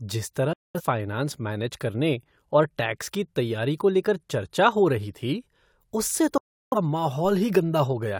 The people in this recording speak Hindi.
जिस तरह फ़ाइनेंस मैनेज करने और टैक्स की तैयारी को लेकर चर्चा हो रही थी, उससे तो माहौल ही गंदा हो गया